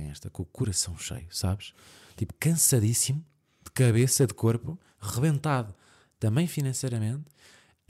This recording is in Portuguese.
é esta, com o coração cheio, sabes? Tipo, cansadíssimo, de cabeça, de corpo, rebentado também financeiramente.